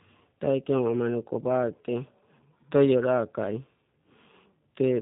tai keno minukubake, tujera akai,